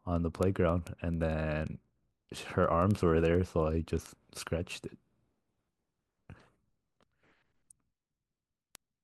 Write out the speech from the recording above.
on the playground. And then her arms were there, so I just scratched it.